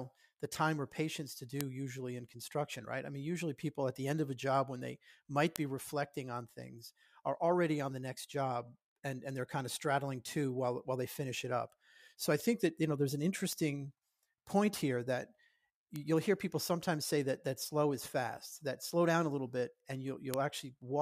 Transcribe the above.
the time or patience to do usually in construction right i mean usually people at the end of a job when they might be reflecting on things are already on the next job and and they're kind of straddling two while while they finish it up so i think that you know there's an interesting point here that you'll hear people sometimes say that that slow is fast that slow down a little bit and you'll you'll actually walk